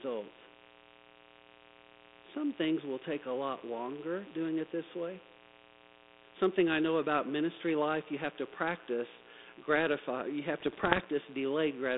results. Some things will take a lot longer doing it this way. Something I know about ministry life, you have to practice gratify, you have to practice delayed